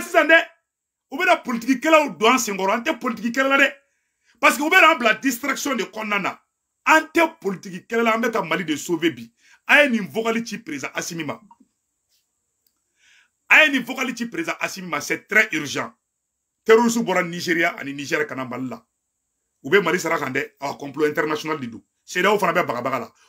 sisan dɛ u bɛna politikikɛlaw don an senkɔrɔ an tɛ politikikɛla la dɛ parce que ou bien an distraction de konana. Ante politique quelle la an bɛ ka mali de sauver bi a une nin vocal ci président a une nin vocal ci président c'est très urgent terroriste boran nigeria ani Nigeria kana la u bɛ mali sara kan dɛ a ah, complot international de don seerew fana bɛ bagabaga la